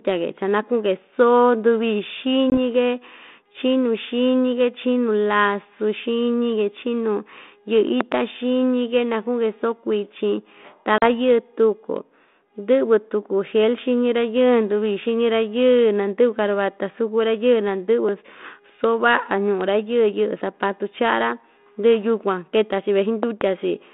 chanakiꞌi‑ke soo nduvii xiñi‑ke chinu xiñi‑ke chinu lasu xiñi‑ke chinu yɨꞌɨ ita xiñi‑ke nakuꞌun‑ke soo kui‑chin ta rayɨɨ tuku ndɨꞌvɨ tuku gel xiñi rayɨɨ nduvii xiñi ra‑yɨɨ nandɨꞌvɨ carata sukun rayɨɨ nandɨꞌvɨ soo vaꞌa ñuꞌu rayɨɨ yɨꞌɨ zapatu chaꞌa‑ra ndɨꞌɨ yukuan keta‑chi veꞌe xindutya‑chi